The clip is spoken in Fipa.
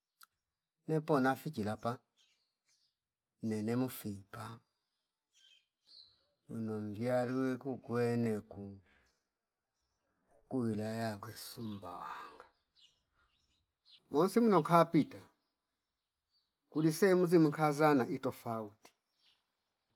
Nepo nafi chilapa nene mufipa wino mviya rieku kweneku kuwilaya akwe Sumbwanga wonsi mino kapita kuli semzi mukazana itofauti